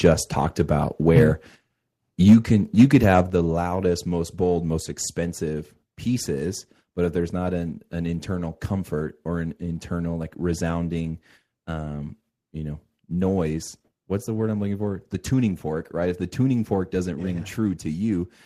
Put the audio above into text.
just talked about, where. Mm-hmm you can you could have the loudest, most bold, most expensive pieces, but if there's not an an internal comfort or an internal like resounding, um, you know, noise. What's the word I'm looking for? The tuning fork, right? If the tuning fork doesn't yeah. ring true to you,